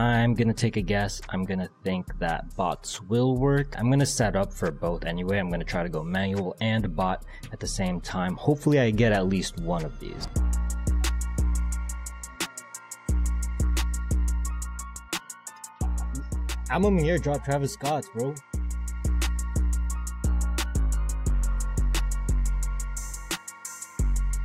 I'm going to take a guess, I'm going to think that bots will work. I'm going to set up for both anyway. I'm going to try to go manual and bot at the same time. Hopefully I get at least one of these. I'm gonna airdrop Travis Scott's, bro.